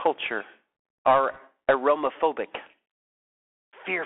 culture are eremophobic, fearful